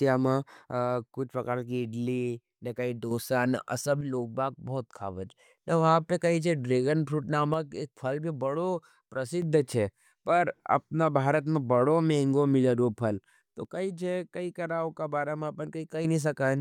मा कुछ प्रकार की इडली, डोसा आसा लोग बहुत खावत। वहाँ पर छे ड्रैगन फ्रूट नामक एक विशाल फ्रूट्स छे। पर अपनों भारत में बड़ो महँगों मिलो वा फल। तो कई छे कई बरा काँ मा अपान